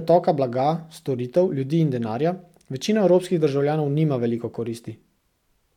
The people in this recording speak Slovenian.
pretoka blaga, storitev, ljudi in denarja večina evropskih državljanov nima veliko koristi.